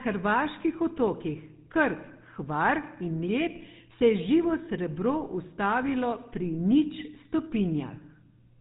hrvaških otokih Krk, Hvar in Mljet se je živo srebro ustavilo pri nič stopinjah.